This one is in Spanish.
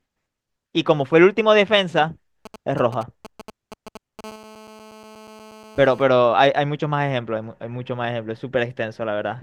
y como fue el último defensa, es roja. Pero, pero hay, hay muchos más ejemplos, hay, mu- hay muchos más ejemplos, es súper extenso, la verdad.